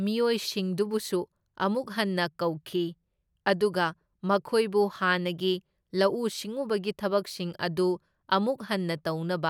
ꯃꯤꯑꯣꯏ ꯁꯤꯡꯗꯨꯕꯨꯁꯨ ꯑꯃꯨꯛ ꯍꯟꯅ ꯀꯧꯈꯤ, ꯑꯗꯨꯒ ꯃꯈꯣꯏꯕꯨ ꯍꯥꯟꯅꯒꯤ ꯂꯧꯎ ꯁꯤꯡꯎꯕꯒꯤ ꯊꯕꯛꯁꯤꯡ ꯑꯗꯨ ꯑꯃꯨꯛ ꯍꯟꯅ ꯇꯧꯅꯕ